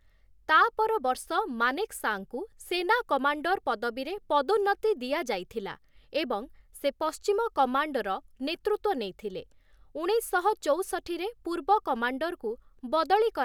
ତା'ପର ବର୍ଷ ମାନେକ୍‌ଶାଙ୍କୁ ସେନା କମାଣ୍ଡର୍‌ ପଦବୀରେ ପଦୋନ୍ନତି ଦିଆଯାଇଥିଲା ଏବଂ ସେ ପଶ୍ଚିମ କମାଣ୍ଡର ନେତୃତ୍ୱ ନେଇଥିଲେ । ଉଣେଇଶଶହ ଚଉଷଠି ରେ ପୂର୍ବ କମାଣ୍ଡରକୁ ବଦଳି